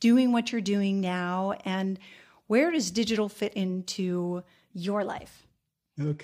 doing what you're doing now and where does digital fit into your life?